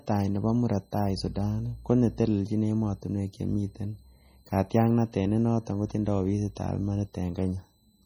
netai neo nebo Murot Tai Sudan, ko netelechin emotinwek chemiten katyaknatet nenoton kotindoi ofisitab imanit en Kenya.